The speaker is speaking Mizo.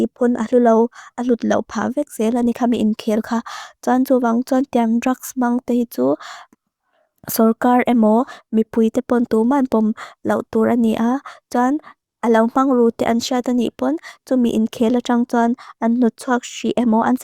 ipón atlut lau, atlut lau pávek, zé lani ka mi in kél ka, tsoan tsu vang tsoan tiang drugs mang tìi tsu, sorkar emo, mi puite pon tùm man pom lau tùr ani a, tsoan, an lau mang rú tìa an txada ni ipón, tso mi in kél atoan tsoan, an nu tsoak xì emo, an